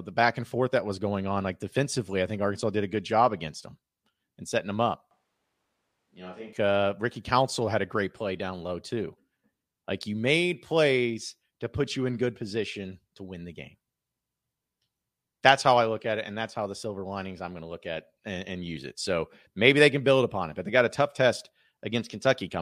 the back and forth that was going on like defensively. I think Arkansas did a good job against them and setting them up. You know, I think uh, Ricky Council had a great play down low too. Like you made plays to put you in good position to win the game. That's how I look at it, and that's how the silver linings I'm going to look at and, and use it. So maybe they can build upon it, but they got a tough test against Kentucky coming